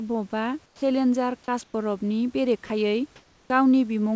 कारपभा चेलेन्जार कास्परभनि बेरेखायै गावनि बिमुंखौ